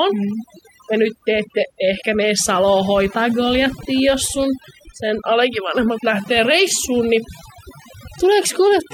mm. ja nyt te ette ehkä mene saloon hoitaa Goliathia, jos sun sen Alekin vanhemmat lähtee reissuun, niin tuleeko Goliath